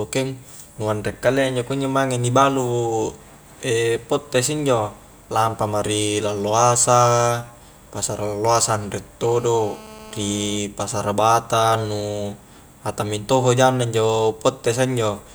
basokeng nu anre kalia injo mange ri balu ee pettes injo lampama ri lalloasa pasara lalloasa anre todo, ri pasara batang nu hatang minto hojanna injo pettes a injo